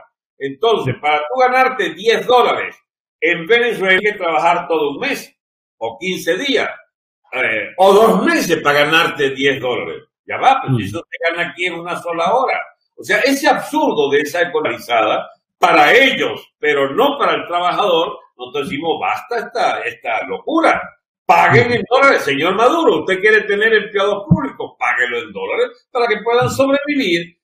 Entonces, para tú ganarte 10 dólares en Venezuela, que trabajar todo un mes o 15 días. Eh, o dos meses para ganarte 10 dólares. Ya va, pero si mm. eso te gana aquí en una sola hora. O sea, ese absurdo de esa economía dolarizada, para ellos, pero no para el trabajador, nosotros decimos, basta esta, esta locura. Paguen en dólares, señor Maduro. Usted quiere tener empleados públicos, páguelo en dólares para que puedan sobrevivir